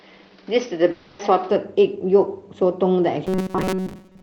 this is the Salted Egg Yolk Sotong that I can find